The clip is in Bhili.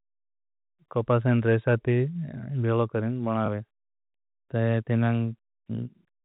कपास और रेसा ती भीलो करें। बनाओगे तीनां